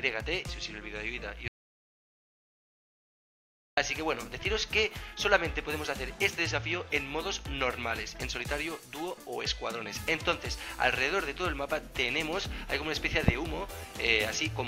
os sirve el vídeo de vida y Así que bueno, deciros que solamente podemos hacer este desafío en modos normales, en solitario, dúo o escuadrones. Entonces, alrededor de todo el mapa tenemos, hay como una especie de humo, eh, así como